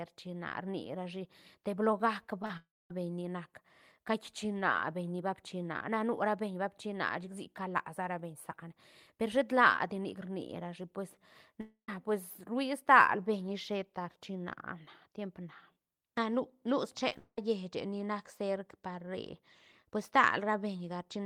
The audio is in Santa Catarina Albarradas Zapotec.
rchïna rni rashi teblo gac baiñ beñ ni nac caí rchïna beiñ ni ba bchïna na nu ra beñ ba bchïna chic sic cala sa ra beñ sane per shet ladi nic rni rashi pues na pues ruía stal beñ ish sheta rchïna na tiemp na na nu- nu schen ra lleiche ni nac cerc par rre pues stal ra beñ ga chine